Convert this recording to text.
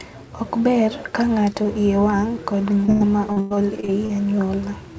Ok ber ka ng'ato iye wang' kod ng'ama ong'ol ei anyuola.